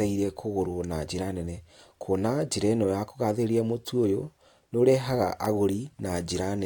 kũgũrwo na njĩra nene, kuona njĩra ĩno ya kũgathĩrĩria mũtu ũyũ, nĩũrehaga agũri na njĩra